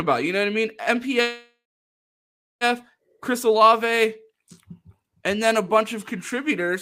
about? You know what I mean? NPF, Chris Olave, and then a bunch of contributors,